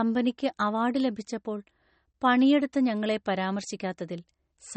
കമ്പനിക്ക് അവാർഡ് ലഭിച്ചപ്പോൾ പണിയെടുത്ത ഞങ്ങളെ പരാമർശിക്കാത്തതിൽ